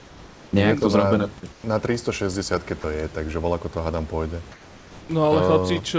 nejak to, to zrobené. Na, na 360 to je, takže voľako to hádam pôjde. No ale uh, chlapci,